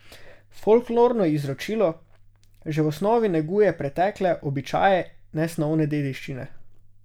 Folklorno izročilo že v osnovi neguje pretekle običaje nesnovne dediščine.